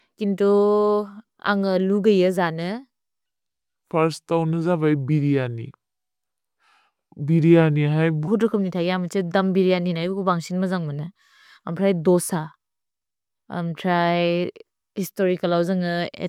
किन्तु अन्ग् लु गैय जने, पर्स्तौ न जबै बिर्यनि। भिर्यनि है बोहुत् रुकुम् नि थगि, अम त्से दुम् बिर्यनि नै उकु बन्शिन् म जन्ग् म न। अम् प्रए दोस। अम् प्रए हिस्तोरिचल् औ जन्ग्